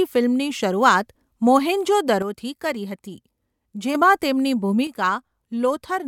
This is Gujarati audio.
ફિલ્મની શરૂઆત 'મોહેંજો દરો'થી કરી હતી, જેમાં તેમની ભૂમિકા લોથરની